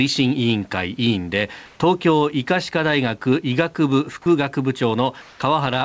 進委員会委員で東京医科歯科大学医学部副学部長の川原